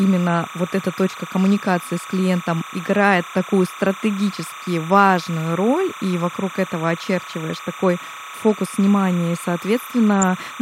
именно вот эта точка коммуникации с клиентом играет такую стратегически важную роль, и вокруг этого очерчиваешь такой фокус внимания, и, соответственно, ну